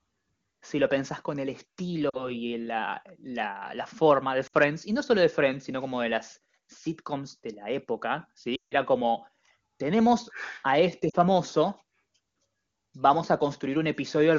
si lo pensás con el estilo y la, la, forma de Friends, y no solo de Friends, sino como de las sitcoms de la época, ¿sí? era como, tenemos a este famoso, vamos a construir un episodio